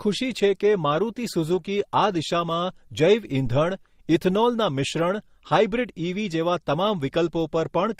ખુશી છે કે, મારુતિ સુઝુકી આ દિશામાં જૈવ ઇંધણ, ઇથનોલના મિશ્રણ, હાઇબ્રિડ ઇવી જેવા તમામ વિકલ્પો પર પણ